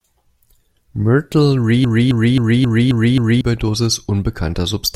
Myrtle Reed Überdosis unbekannter